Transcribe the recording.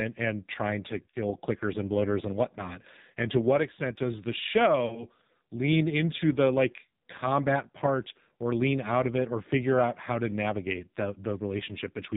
and trying to kill clickers and bloaters and whatnot? And to what extent does the show lean into the like combat part or lean out of it or figure out how to navigate the, the relationship between